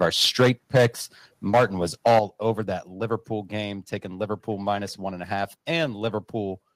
our straight picks. Martin was all over that Liverpool game, taking Liverpool minus one and a half, and Liverpool